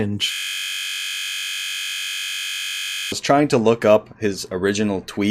cringe. was trying to look up his original tweet